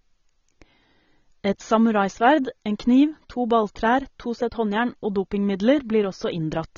Et samuraisverd, en kniv , to balltrær, to sett håndjern og dopingmidler blir også inndratt.